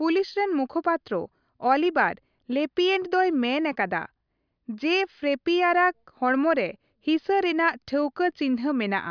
police ᱨᱮᱱ ᱢᱩᱠᱷᱚᱯᱟᱛᱛᱨᱚ ᱚᱞᱤᱵᱟᱨ ᱞᱮᱯᱭᱮᱹᱱᱴ ᱫᱚᱭ ᱢᱮᱱ ᱟᱠᱟᱫᱟ ᱡᱮᱹ ᱯᱷᱨᱮᱯᱤᱭᱟᱨᱟᱜ ᱦᱚᱲᱢᱚ ᱨᱮ ᱦᱤᱥᱟᱹ ᱨᱮᱱᱟᱜ ᱴᱷᱟᱣᱠᱟᱹ ᱪᱤᱱᱦᱟᱹ ᱢᱮᱱᱟᱜᱼᱟ